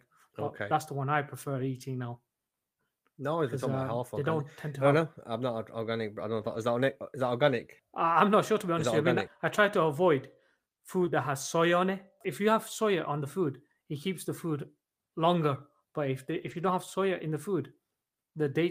okay. That's the one I prefer eating now. No, it's on my um, health. They don't tend to. I don't know. I'm not organic. I don't know. Is that organic? that organic? I'm not sure to be honest. I mean, I try to avoid food that has soya on it. If you have soya on the food, it keeps the food longer. But if they, if you don't have soya in the food, the dates